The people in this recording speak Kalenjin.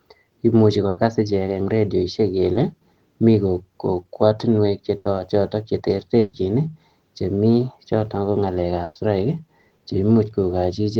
imuche kokas ichek en radioisiek kele mi kokwatinuek choton cheterterchin ii chemi choton ko ng'alek ab strike ii cheimuch kokochi